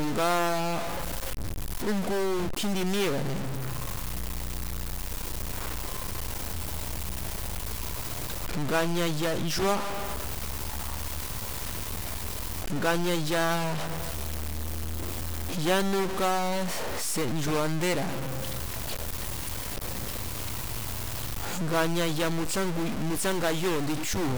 nga újngu kjíndi míée̱ba̱ne̱, ngañaya nchúá, ngañaya yánú kásenchuandéra̱, ngañaya mutsángu mutsángayúu̱ indi chúu̱ba̱,